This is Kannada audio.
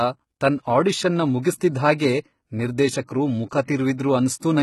ತನ್ ಆಡಿಷನ್ನ ಮುಗಿಸ್ತಿದ್ಹಾಗೇ ನಿರ್ದೇಶಕ್ರು ಮುಖ ತಿರುವಿದ್ರು ಅನ್ಸ್ತು